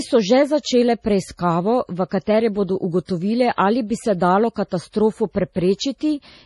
so že začele preiskavo, v kateri bodo ugotovile, ali bi se dalo katastrofo preprečiti,